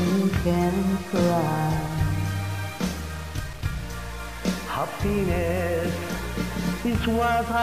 you can cry. Happiness is what